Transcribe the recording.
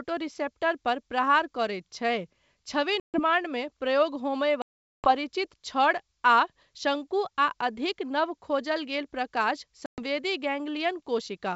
Photoreceptor पर प्रहार करैत छै, छवि निर्माणमे प्रयोग होमय परिचित छड़ आ शंकु आ अधिक नव खोजल गेल प्रकाश संवेदी गैंग्लियन कोशिका।